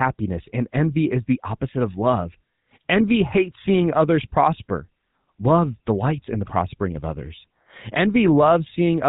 happiness, and envy is the opposite of love. Envy hates seeing others prosper. Love delights in the prospering of others. Envy loves seeing